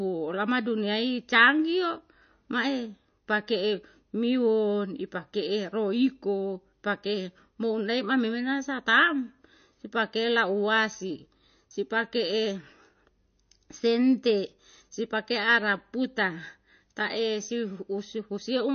bumbu lama duniyai canggih yo mae pakee miwon ipake'e roiko, pake'e mo oneima memena sa tam, ipake lauwasi, si pake'e sente, sipake araputa, ta'e si usu husio